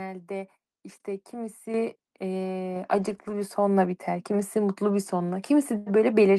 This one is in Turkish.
genelde işte kimisi eee, acıklı bir sonla biter, kimisi mutlu bir sonla, kimisi de böyle